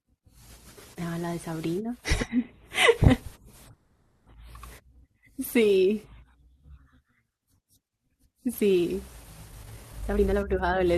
Ah, la de Sabrina. Sí, sí, Sabrina la bruja